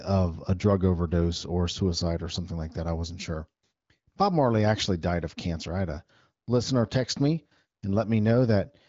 of a drug overdose or suicide or something like that. I wasn't sure. Bob Marley actually died of cancer. I had a listener text me and let me know that